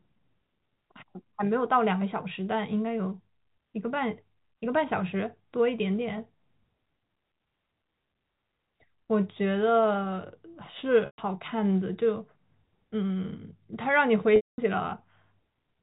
还没有到两个小时，但应该有一个半一个半小时多一点点。我觉得是好看的，就嗯，它让你回起了。